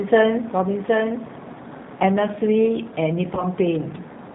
Robinsons Anna Sui and Nippon Paint